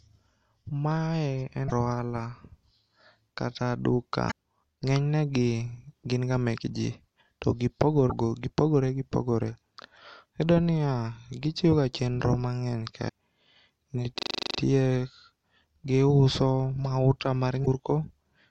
Mae ohala kata duka.Ng'enynegi ginga mek jii to gipogore gipogore. Iyudoniya gichiwoga chenro mang'eny kae. Nitie, giuso mauta mar nyamburko